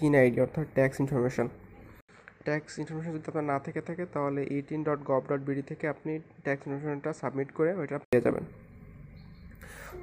tin ID অর্থাৎ tax information tax information যদি আপনার না থেকে থাকে তাহলে eTIN dot gov dot BD থেকে আপনি ট্যাক্স ইনফরমেশনটা সাবমিট করে ওইটা পেয়ে যাবেন